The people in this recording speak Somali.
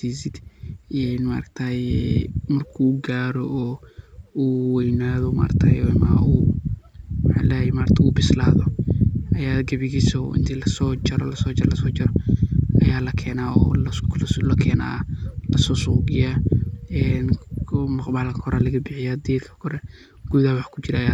siseet ee maargtahay marku karoh oo weynathoh maargtahay ayu maxaldahay oo bislathoh Aya kabigisobo lasojaroh, Aya lageenah oo suuq lageeyah ee kow marki horay deefkabkori laga bixiyah kuthaha wixi kujiroh Aya